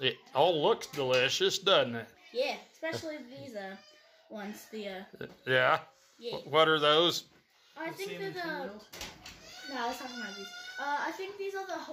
it all looks delicious, doesn't it? Yeah, especially these uh, ones. The uh, yeah. yeah. What are those? I think they're the. No, I was talking about these. Uh, I think these are the